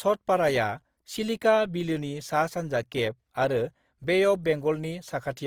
सतपाड़ाया चिलिका बिलोनि सा-सानजा केप आरो बे अफ बेंगलनि साखाथियाव